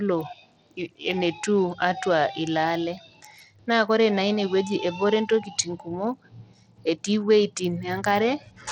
enetiu atua elo ale naa ore enewueji before ntokitin kumok etii wuejitin enkare